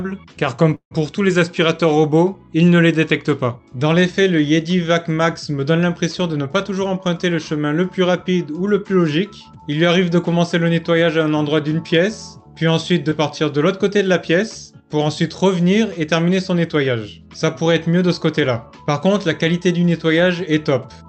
car comme pour tous les aspirateurs robots, il ne les détecte pas. Dans les faits, le Yedi Vac Max me donne l'impression de ne pas toujours emprunter le chemin le plus rapide ou le plus logique. Il lui arrive de commencer le nettoyage à un endroit d'une pièce, puis ensuite de partir de l'autre côté de la pièce, pour ensuite revenir et terminer son nettoyage. Ça pourrait être mieux de ce côté-là. Par contre, la qualité du nettoyage est top.